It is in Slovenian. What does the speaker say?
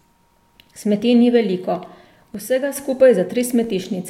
Smeti ni veliko, vsega skupaj za tri smetišnice.